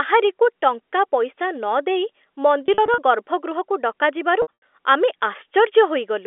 କାହାରିକୁ ଟଙ୍କାପଇସା ନଦେଇ ମନ୍ଦିରର ଗର୍ଭଗୃହକୁ ଡକାଯିବାରୁ ଆମେ ଆଶ୍ଚର୍ଯ୍ୟ ହୋଇଗଲୁ।